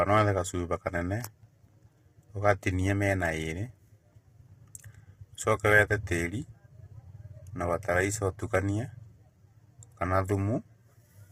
nowethe gacuba kanene, ũgatinie mĩena ĩrĩ, ũcoke wethe tĩĩri na bataraitha ũtukanie ona thumu.